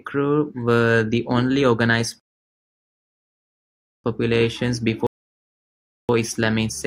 Tekrur were the only organized populations before Islamization.